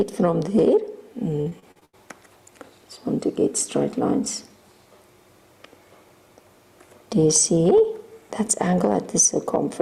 it from there, mm, just want to get straight lines. Do you see? That's angle at the circumference.